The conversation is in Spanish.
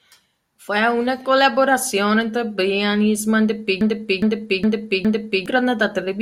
Fue una colaboración entre Brian Eastman, de Picture Granada